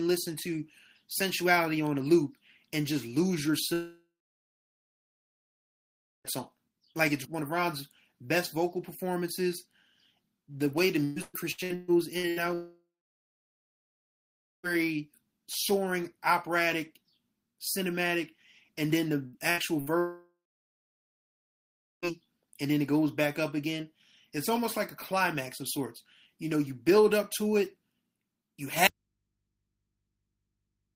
listen to sensuality on a loop and just lose yourself song. Like it's one of Ron's best vocal performances. The way the music crescendos in and out very soaring, operatic, cinematic, and then the actual verses key, and then it goes back up again. It's almost like a climax of sorts. You know, you build up to it, you have up,